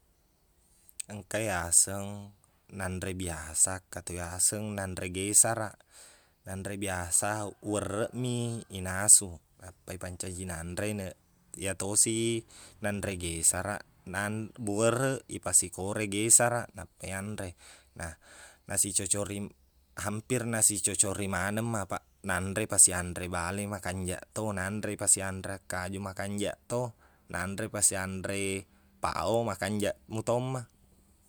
Engka iyaseng nanre biasa engka to iyaseng nanre gesaraq nanre biasa werreqmi i nasu nappa ippancaji nanre neq- iyatosi nanre gesaraq nan- buwerreq ipasi kore gesaraq nappa yanre nah nasicocori- hampir nasicocori maneng ma apaq nanre pasianre bale makanjaq to nanre pasianreang kaju makanjaq to nanre pasianre pao makanjaq mutomma